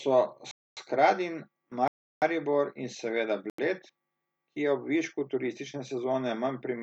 so Skradin, Maribor in seveda Bled, ki je ob višku turistične sezone manj